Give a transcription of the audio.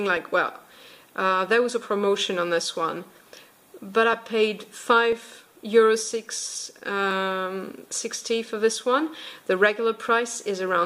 like, well, uh, there was a promotion on this one, but I paid 5 euro 6, um, 60 for this one. The regular price is around